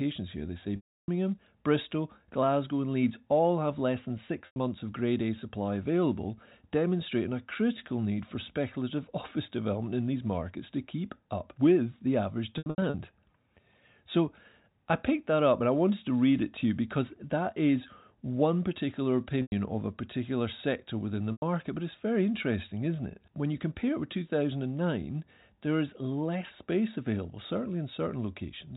locations here. They say Birmingham, Bristol, Glasgow, and Leeds all have less than six months of Grade A supply available, demonstrating a critical need for speculative office development in these markets to keep up with the average demand. So I picked that up and I wanted to read it to you because that is one particular opinion of a particular sector within the market, but it's very interesting, isn't it? When you compare it with 2009, there is less space available, certainly in certain locations,